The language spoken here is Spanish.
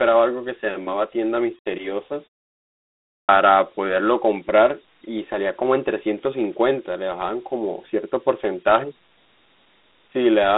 esperaba algo que se llamaba tienda misteriosa para poderlo comprar y salía como en trescientos cincuenta le bajaban como cierto porcentaje, sí, le daban